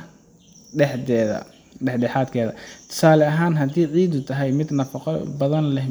dhexdeeda dhexdhexaad tusaale ahaan haddii ciiddu tahay 1 nafaqo badan leh